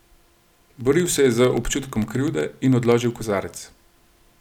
Boril se je z občutkom krivde in odložil kozarec.